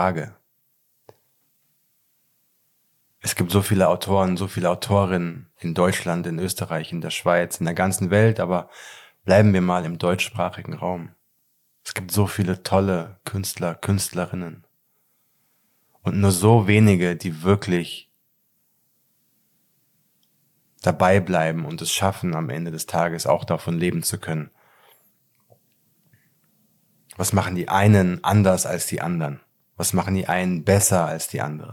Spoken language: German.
frage, es gibt so viele Autoren, so viele Autorinnen in Deutschland, in Österreich, in der Schweiz, in der ganzen Welt, aber bleiben wir mal im deutschsprachigen Raum. Es gibt so viele tolle Künstler, Künstlerinnen und nur so wenige, die wirklich dabei bleiben und es schaffen, am Ende des Tages auch davon leben zu können. Was machen die einen anders als die anderen? Was machen die einen besser als die anderen?